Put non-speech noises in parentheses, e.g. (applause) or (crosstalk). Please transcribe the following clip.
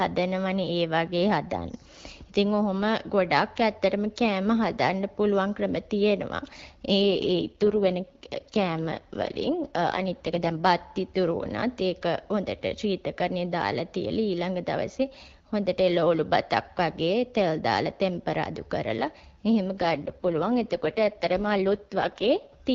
හදනවා නේ. ඒ වගේ හදන්න. ඉතින් ඔහොම ගොඩක් ඇත්තටම කෑම හදන්න පුළුවන් ක්‍රම තියනවා. ඒ ඒ ඉතුරු වෙන කෑම වලින්. (hesitation) අනිත් එක දැන් බත් ඉතුරු වුණත් ඒක හොඳට ශීතකරණයේ දාලා තියලා ඊළඟ දවසේ හොඳට එළවලු බතක් වගේ තෙල් දාලා තෙම්පරාදු කරලා එහෙම ගන්ඩ පුළුවන්. එතකොට ඇත්තටම අලුත් වගේ